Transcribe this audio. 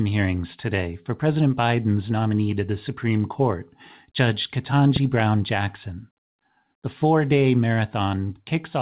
hearings today for President Biden's nominee to the Supreme Court, Judge Ketanji Brown Jackson. The four day marathon kicks